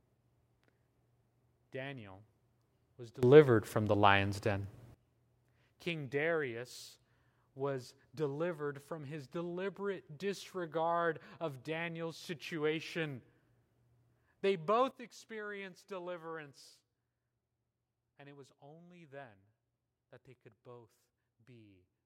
Daniel was delivered from the lion's den. King Darius was delivered from his deliberate disregard of Daniel's situation. They both experienced deliverance. And it was only then that they could both be